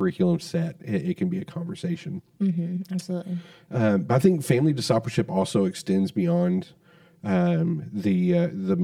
curriculum set. It, it can be a conversation. Mm-hmm, absolutely. Um, but I think family discipleship also extends beyond um, the uh, the